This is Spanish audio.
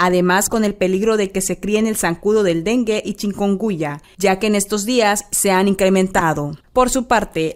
además con el peligro de que se críen el zancudo del dengue y chingonguya, ya que en estos días se han incrementado. Por su parte,